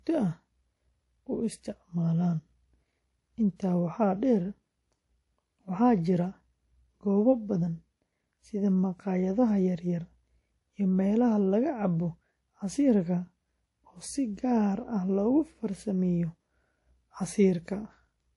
ah u isticmaalaan. Intaa waxaa dheer, waxaa jira goobo badan sida makhaayadaha yaryar iyo meelaha laga cabo casiirka oo si gaar ah loogu farsameeyo casiirka